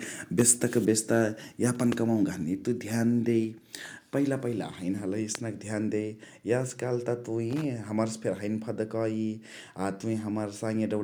बेस्त क बेस्त । यापन कमवमा गहनी तुइ ध्यान देइ पहिला पहिले हैने हलही ध्यान देइ । याज काल त तुइ हमरासे फेरी हैने फदकै अ तुइ हमरा साङे फेरी